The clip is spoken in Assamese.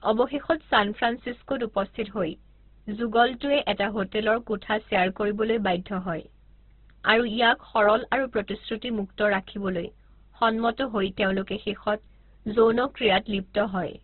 অৱশেষত ছান ফ্ৰাঞ্চিস্কোত উপস্থিত হৈ যুগলটোৱে এটা হোটেলৰ কোঠা শ্বেয়াৰ কৰিবলৈ বাধ্য হয় আৰু ইয়াক সৰল আৰু প্ৰতিশ্ৰুতিমুক্ত ৰাখিবলৈ সন্মত হৈ তেওঁলোকে শেষত যৌনক্ৰিয়াত লিপ্ত হয়।